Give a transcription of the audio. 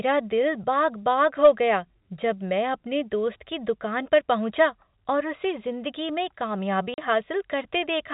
दिल बाग बाग हो गया जब मैं अपने दोस्त की दुकान पर पहुँचा और उसे ज़िंदगी में कामयाबी हासिल करते देखा।